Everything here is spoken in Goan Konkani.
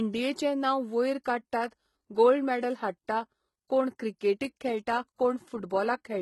इंडियेंचे नांव वयर काडटात गोल्ड मॅडल हाडटा, कोण क्रिकेटिक खेळटा, कोण फुटबॉलाक